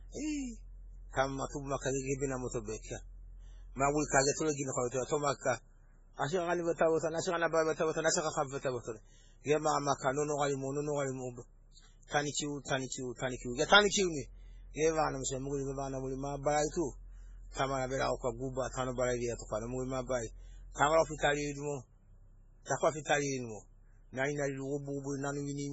aee tamama tubuma gegebi namoto be maguri kika getore ginikaurito be toma kika asi gagani vetauvetauni asi ganaba vetauvetauni asi gakafu vetauvetauni gem agama kika nonogari nonogaribe tanikiu tanikiu tanikiu getanikiuni gevevaga namoni senagi mogeri vevaga namori mabarari tu tamara veregauka guba tanobara eveiato korana mogeri mabarari ta varo fiutarini mogo takwa fiutarini mogo narinariri gubagubari nani viniviniri